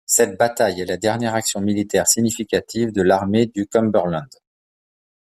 Cette bataille est la dernière action militaire significative de l'Armée du Cumberland.